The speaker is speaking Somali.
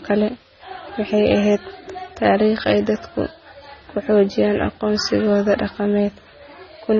kale waxay ahayd dariiq ay dadku ku xoojiyaan aqoonsigooda dhaqameed kuna